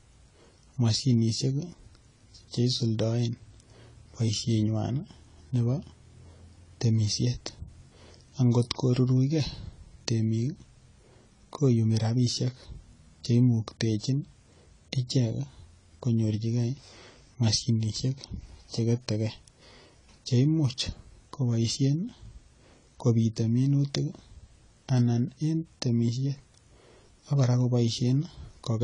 moshinishek cheisuldoen boishenywan nebo temishet, angot koruruikee temik koyumi rabishek cheimuktechin icheket konyorjigee moshinishek cheketekee cheimuch koboishen kobite minutik anan en temishek ak koraa koboishen